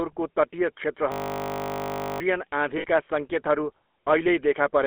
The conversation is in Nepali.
तटीय क्षेत्रहरूमा एड्रियन आँधीका सङ्केतहरू अहिल्यैै देखा